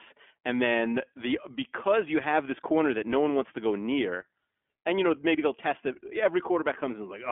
and then the because you have this corner that no one wants to go near, and you know maybe they'll test it. Every quarterback comes in like,